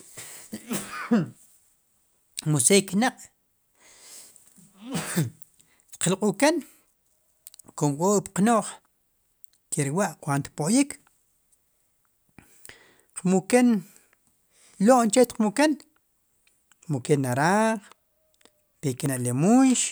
mu sey k'na'q q'uken komo k'ok'a qnoj keriwa kuantpoyik qmuken lom che tqmuken yqmuken najan tpeken alemux